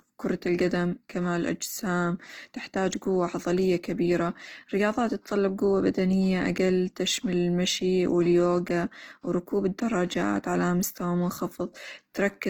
كرة القدم، كمال الأجسام، تحتاج قوة عظلية كبيرة، رياظات تتطلب قوة بدنية أقل تشمل المشي، واليوجا وركوب الدراجات على مستوى منخفظ، تركز